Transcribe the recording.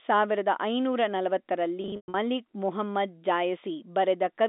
ಸಾವಿರದ ಐನೂರ ನಲವತ್ತರಲ್ಲಿ ಮಲಿಕ್ ಮುಹಮ್ಮದ್ ಜಾಯಸಿ ಬರೆದ